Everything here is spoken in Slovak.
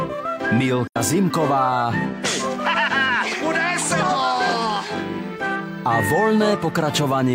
Milka Zimková a voľné pokračovanie